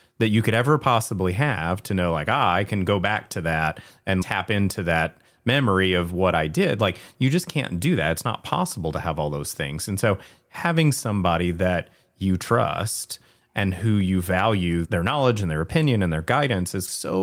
that you could ever possibly have to know, like, ah, I can go back to that and tap into that memory of what I did. Like, you just can't do that. It's not possible to have all those things. And so, having somebody that you trust and who you value their knowledge and their opinion and their guidance is so